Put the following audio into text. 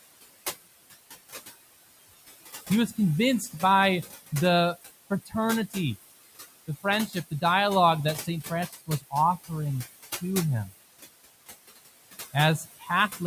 He was convinced by the fraternity, the friendship, the dialogue that St. Francis was offering to him. As Catholics,